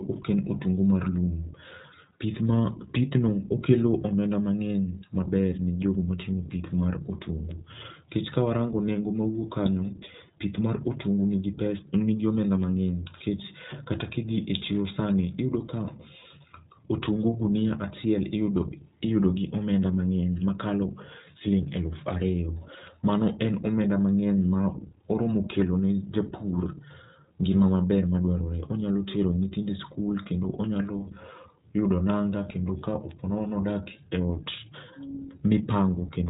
ok en otungu mar lum. Pith ma pith no okelo omenda mang'eny maber ne jogo matimo pith mar otungu. Nikech ka warango nengo mawuok kanyo, pith mar otungu ni gi omenda mang'eny. Nikech kata kidhi e chiro sani iyudo ka otungu gunia achiel iyudo gi omenda mang'eny makalo siling eluf ariyo. Mano en omenda mang'eny ma oromo kelo ne japur ngima maber madwarore. Onyalo tero nyithindo e skul kendo onyalo yudo nanga. Kendo ka po nono ni odak e ot mipango kendo